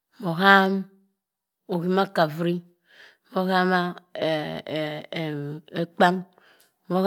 Oham okhimaka furi, ohama ekpang. moh